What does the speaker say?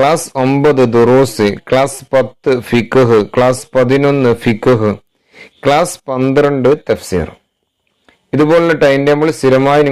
class ഒമ്പത് ദുറൂസ് class പത്ത് ഫിഖുഹ് class പതിനൊന്ന് ഫിഖുഹ് ക്ലാസ് പന്ത്രണ്ട് തഫ്സീർ ഇതുപോലുള്ള ടൈം ടേബിൾ സ്ഥിരമായി